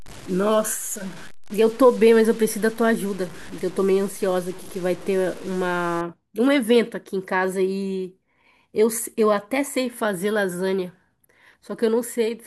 Nossa, eu tô bem, mas eu preciso da tua ajuda. Eu tô meio ansiosa aqui que vai ter uma, um evento aqui em casa e eu, s- eu até sei fazer lasanha, só que eu não sei